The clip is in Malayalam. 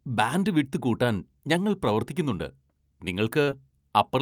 ബാൻഡ് വിഡ്ത് കൂട്ടാൻ ഞങ്ങൾ പ്രവർത്തിക്കുന്നുണ്ട് ,നിങ്ങൾക്ക് അപ്പർ